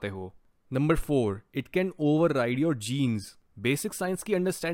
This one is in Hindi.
हो number four it can override your genes basic science की अंडरस्टैंडिंग